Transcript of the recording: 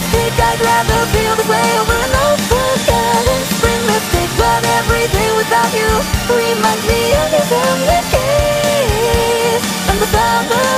mistake, I'd rather feel the way over and over.